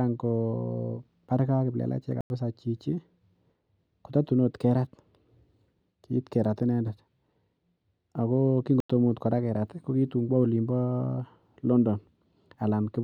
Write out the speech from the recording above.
kiangopargei ak kiplelachek akipsa chichi kotatu agot kerat, kiit kerat inendet. Ako kingo toma agot kora kerat ko kitun kowa olin pa London.